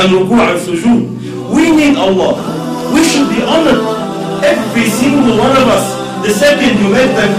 and ruku' and sujood. We need Allah. We should be honored. Every single one of us. The second you make